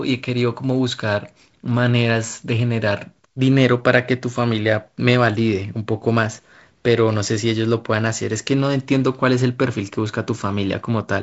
y he querido como buscar maneras de generar dinero para que tu familia me valide un poco más, pero no sé si ellos lo puedan hacer. Es que no entiendo cuál es el perfil que busca tu familia como tal.